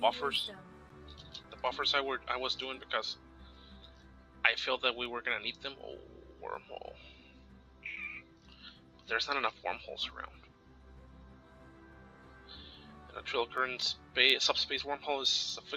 buffers. The buffers I were I was doing because I felt that we were gonna need them. Oh, wormhole. there's not enough wormholes around. A occurrence space, subspace wormhole is a